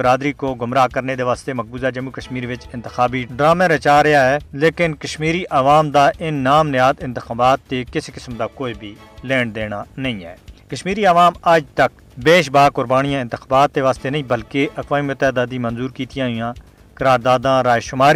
برادری کو گمراہ کرنے دے واسطے مقبوضہ جموں کشمیر وچ انتخابی ڈرامے رچا رہا ہے لیکن کشمیری عوام دا ان نام نیاد انتخابات تے کسی قسم دا کوئی بھی لین دینا نہیں ہے کشمیری عوام آج تک بیش با قربانیاں انتخابات کے واسطے نہیں بلکہ اقوام متحدہ دی منظور کیتیاں ہوئی قرارداد رائے شماری